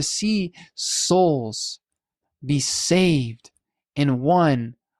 see souls be saved and won